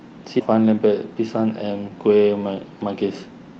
Seafood Fun Lemper Pisang and Kueh man Manggis